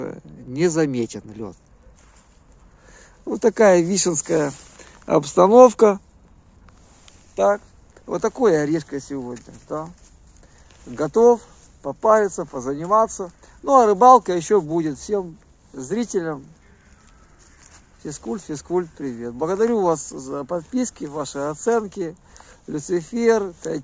не заметен лед. Вот такая вишенская обстановка. Так, вот такое орешка сегодня. Да. Готов попариться, позаниматься. Ну а рыбалка еще будет. Всем зрителям Физкульт, физкульт, привет. Благодарю вас за подписки, ваши оценки. Люцифер,